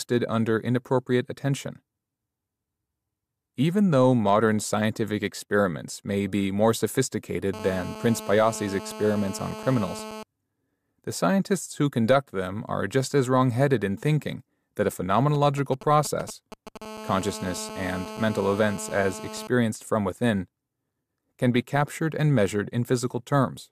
listed under inappropriate attention. Even though modern scientific experiments may be more sophisticated than Prince Payasi's experiments on criminals, the scientists who conduct them are just as wrong-headed in thinking that a phenomenological process, consciousness and mental events as experienced from within, can be captured and measured in physical terms.